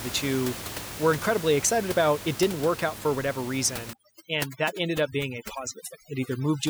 that you were incredibly excited about. It didn't work out for whatever reason. And that ended up being a positive thing. It either moved